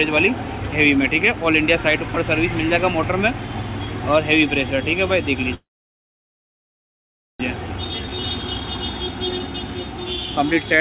वाली हैवी में ठीक है ऑल इंडिया साइड ऊपर सर्विस मिल जाएगा मोटर में और हैवी प्रेशर ठीक है भाई देख लीजिए कंप्लीट सेट